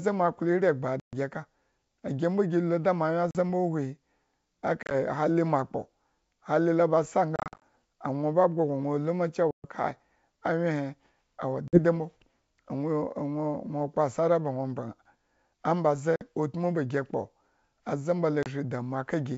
aze ma ma klo iri egba si ka gi mbo gi lu da mo ze mbo uwuhi, akaahali mo kpo, hali loba sa nga anwo babgo gñao nwo lu ma cewa kai, anwyen he awo daidai mbo anwonwo kpo asara banwo ombre ñaa ambaze utmu ba ʃi kpo, aze mbo la shri damuwa aka ʃi,